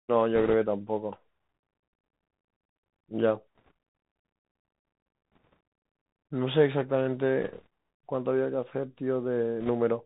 No, yo creo que tampoco. Ya. No sé exactamente cuánto había que hacer, tío, de número.